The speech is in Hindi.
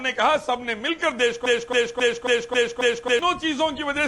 कहा सबने मिलकर देश को तीनों चीजों की वजह